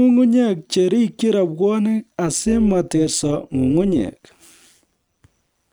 nyung'unyek che rikchin rabwonik asimeterso nyung'unyek